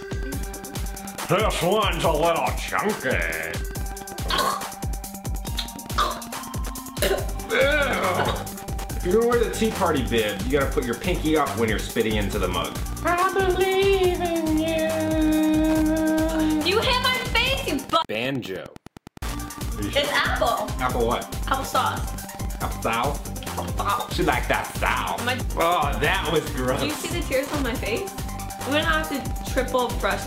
This one's a little chunky. you're gonna wear the Tea Party bib, you gotta put your pinky up when you're spitting into the mug. I believe in you. You hit my face, you bu- Banjo. It's apple. Apple what? Apple sauce. Apple sauce? Oh, she like that sound. oh, that was gross. Do you see the tears on my face? I'm gonna have to triple brush